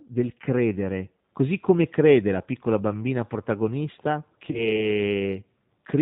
del credere, così come crede la piccola bambina protagonista che